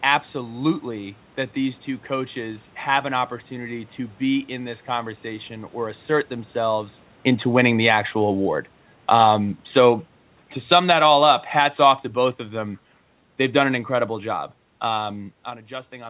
absolutely that these two coaches have an opportunity to be in this conversation or assert themselves into winning the actual award. Um, so, to sum that all up, hats off to both of them. They've done an incredible job um, on adjusting on